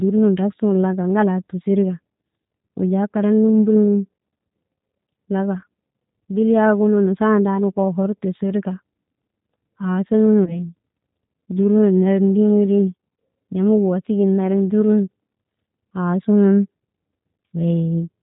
durnu drak suŋun laka ŋalaa tusirka wujaa karan numbulŋun laka, dil yaagunu nusandaa tiigunukaa hor tusir ka aasuŋun dur nun ner nduŋirin n̰amugu wasigin ner njurun aasuŋun, wey